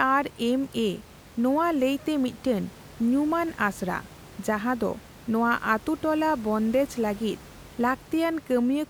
ᱟᱨ ᱮᱢ ᱮ ᱱᱚᱣᱟ ᱞᱟᱹᱭᱛᱮ ᱢᱤᱫᱴᱟᱝ ᱧᱩᱢᱟᱱ ᱟᱥᱲᱟ, ᱡᱟᱦᱟᱸᱫᱚ ᱱᱚᱣᱟ ᱟᱛᱩᱴᱚᱞᱟ ᱵᱚᱱᱫᱮᱡᱽ ᱞᱟᱹᱜᱤᱫ ᱞᱟᱹᱠᱛᱤᱭᱟᱱ ᱠᱟᱹᱢᱤᱭᱟᱹ